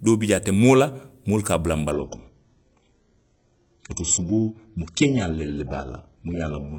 doo bi jee ate moo la, moolu ka a bula nbaloo kono. Woto suboo mu keeňaalu le, le be a la muŋ ye a loŋ ko